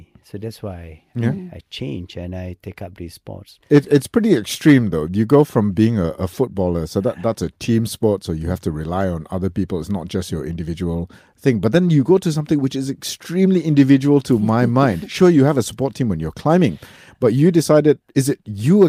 So that's why yeah. I, I, mm-hmm. change and I take up these sports. It, it's pretty extreme though. You go from being a, a, footballer, so that, that's a team sport, so you have to rely on other people. It's not just your individual thing. But then you go to something which is extremely individual to my mind. Sure, you have a support team when you're climbing, but you decided is it you